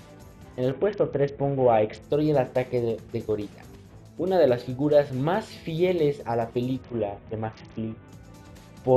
En el puesto 3 pongo a Extroyer Ataque de, Gorita Una de las figuras más fieles a la película de Max Steel por